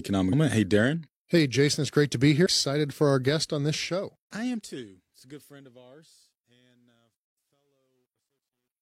Economic Development. Hey, Darren. Hey, Jason, it's great to be here, excited for our guest on this show. I am too. It's a good friend of ours and uh, fellow association